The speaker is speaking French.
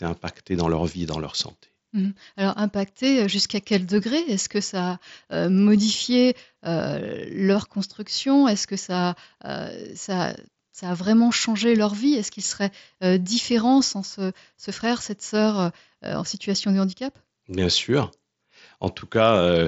impactés dans leur vie, dans leur santé. Mmh. Alors impacté euh, jusqu'à quel degré Est-ce que ça a euh, modifié euh, leur construction Est-ce que ça, a vraiment changé leur vie Est-ce qu'ils seraient différents sans ce, frère, cette sœur en situation de handicap Bien sûr. En tout cas,